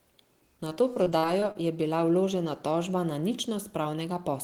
Na to prodajo je bila vložena tožba na ničnost pravnega